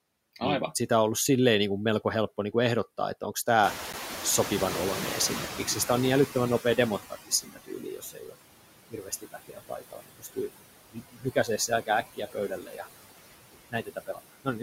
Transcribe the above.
Niin aivan. sitä on ollut silleen niin kuin melko helppo niin kuin ehdottaa, että onko tämä sopivan oloinen esimerkiksi. Sitä on niin älyttömän nopea demottaakin siinä tyyliin, jos ei ole hirveästi väkeä paikalla, niin pystyy nykäisee se aika äkkiä pöydälle ja näin tätä pelata. No niin,